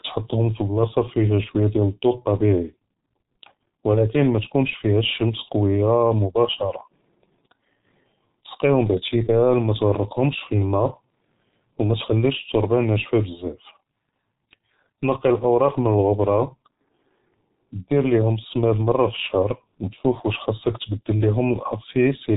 נחטהום פִבּלאצע פִיהא שוִי דיאל דוּ אלטבּעִי, ולכּן מתכּונש פִהא שמש קוִויה מֻבאשרָה, נסקִיהום בּאעתדאל מַנְערפהומש פִאלמא, וּמתח'לִיש תרבּה נאשפה בּזאף, נקִי לאואראק מלְע'בּרה, דיר להום סִמאד מָרָה פִשְׁהָר, וּשוף כִחצכ תבּדלהום אלאצִיץ